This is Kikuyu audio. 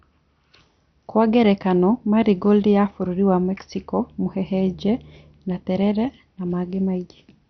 Kwa ngerekano marigold ya bũrũri wa mexico, mũhehenje, na terere na mangĩ maingĩ